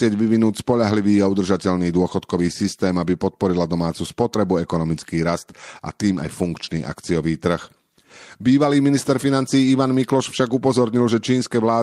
vyvinúť spoľahlivý a udržateľný dôchodkový systém, aby podporila domácu spotrebu, ekonomický rast a tým aj funkčný akciový trh. Bývalý minister financí Ivan Mikloš však upozornil, že čínske vlády